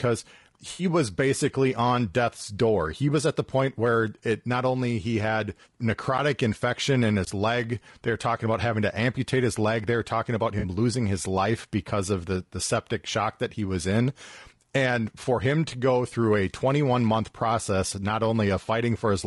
because he was basically on death's door. He was at the point where it not only he had necrotic infection in his leg, they're talking about having to amputate his leg, they're talking about him losing his life because of the the septic shock that he was in. And for him to go through a 21 month process, not only of fighting for his